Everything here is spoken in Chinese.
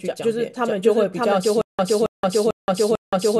去讲别人讲，就是他们就会比较习觉